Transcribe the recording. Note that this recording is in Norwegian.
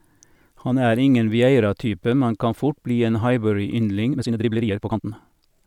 Han er ingen Vieira-type, men kan fort bli en Highbury-yndling med sine driblerier på kanten.